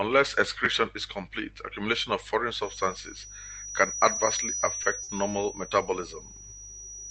Unless excretion is complete, accumulation of foreign substances can adversely affect normal metabolism.